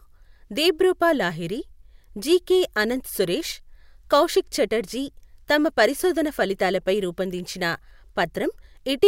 Debrupa Lahiri, G K Ananthasuresh, Kaushik Chatterjee తమ పరిశోధన ఫలితాలపై రూపొందించిన పత్రం